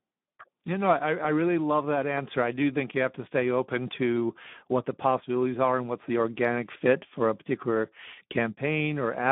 you know, I, I really love that answer. I do think you have to stay open to what the possibilities are and what's the organic fit for a particular campaign or